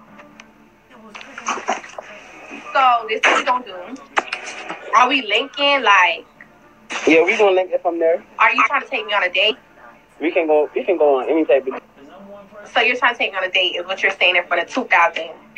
So this is what we gonna do. Are we linking? Like. Yeah, we gonna link if I'm there. Are you trying to take me on a date? We can go. We can go on any type of So you're trying to take me on a date? Is what you're saying in front of two thousand